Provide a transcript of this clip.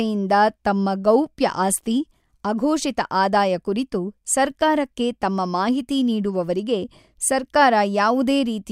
ಇಚ್ಛೆಯಿಂದ ತಮ್ಮ ಗೌಪ್ಯ ಆಸ್ತಿ, ಅಘೋಷಿತ ಆದಾಯ ಕುರಿತು ಸರ್ಕಾರಕ್ಕೆ ತಮ್ಮ ಮಾಹಿತಿ ನೀಡುವವರಿಗೆ ಸರ್ಕಾರ ಯಾವುದೇ